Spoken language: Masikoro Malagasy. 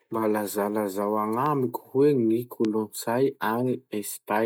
Mba lazalazao agnamiko hoe ny kolotsay agny Espagna?